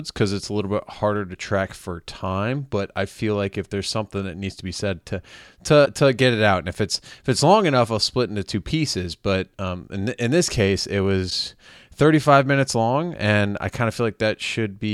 because it's a little bit harder to track for time. But I feel like if there's something that needs to be said to to to get it out, and if it's if it's long enough, I'll split into two pieces. But um, in in this case, it was 35 minutes long, and I kind of feel like that should